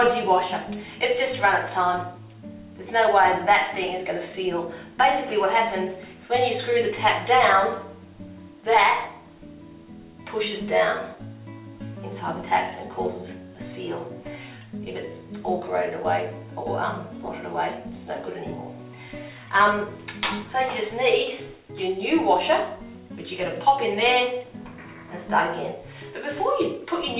dodgy washer. It's just run its time. There's no way that thing is going to seal. Basically what happens is when you screw the tap down, that pushes down inside the tap and causes a seal if it's all corroded away or um, rotted away, it's no good anymore. Um, so you just need your new washer, which you're going to pop in there and start again. But before you put your